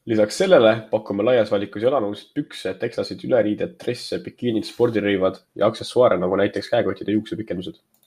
Lisaks sellele, pakume laias valikus jalanõusid, pükse, teksasid, üleriided, dresse, bikiinid, spordirõivad ja aksessuaare nagu näteks käekotid ja juuksepikendused.